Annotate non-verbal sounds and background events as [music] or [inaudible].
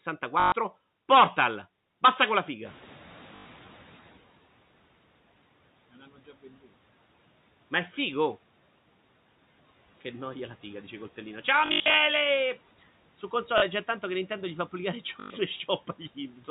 64 Portal. Basta con la figa. Me l'hanno già venduto. Ma è figo. Che noia la figa, dice Coltellino. Ciao Michele! Su console è già tanto che Nintendo gli fa pubblicare [laughs] i giochi sui shop agli indie, sono